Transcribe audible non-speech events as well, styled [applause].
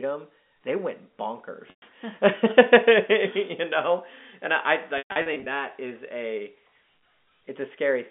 freedom, they went bonkers [laughs] [laughs] you know and I, I, like i think that is a it's a scary